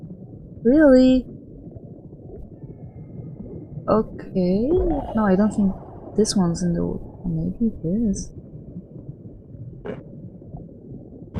Really? Okay. No, I don't think this one's in the... Maybe it is.